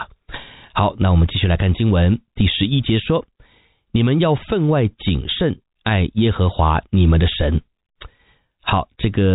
好，那我们继续来看经文第十一节说：“你们要分外谨慎，爱耶和华你们的神。”好，这个